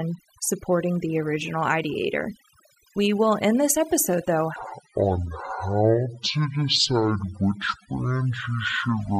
supporting the original ideator. We will end this episode, though, on how to decide which brands you should